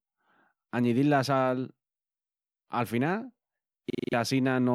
Añidil la sal al final, qu'assina